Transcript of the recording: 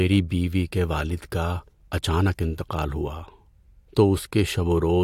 میری بیوی کے والد کا اچانک انتقال ہوا تو اس کے شب و روز